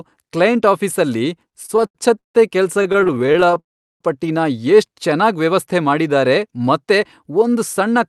client ಆಫೀಸಲ್ಲಿ ಸ್ವಚ್ಛತೆ ಕೆಲ್ಸಗಳ್ ವೇಳಾಪಟ್ಟಿನ ಎಷ್ಟ್ ಚೆನ್ನಾಗ್ ವ್ಯವಸ್ಥೆ ಮಾಡಿದಾರೆ ಮತ್ತೆ ಒಂದ್ ಸಣ್ಣ